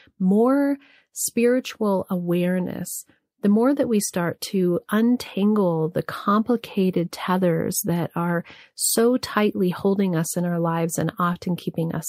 more spiritual awareness, the more that we start to untangle the complicated tethers that are so tightly holding us in our lives and often keeping us